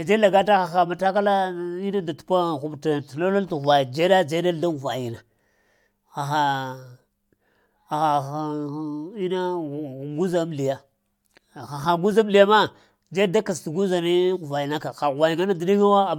Netse lagata haha matakala inana nda t lolal te ghuvay dzeɗ dzeɗa-dzeɗa; daŋ ghuvay na, inna guza amdiya haha guza amdiya ma dzed da kes't guzan aŋ ghuvayni ka ha ghuvay ŋgne diɗiŋawo